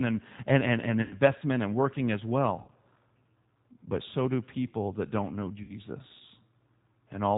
and, and, and, and investment and working as well, but so do people that don't know Jesus. And all